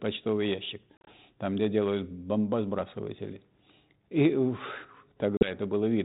почтовый ящик, там, где делают бомбосбрасыватели. И ух, тогда это было видно